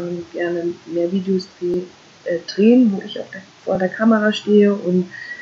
ähm, gerne mehr Videos drehen, äh, drehen wo ich auch vor der Kamera stehe und